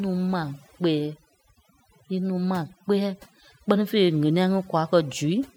núu ma kpɛɛ, í núu maa kpɛ́ɛ. Kpɛ́ni fêi ŋ̀éniɛi ŋí kwaa kɛ́ zui,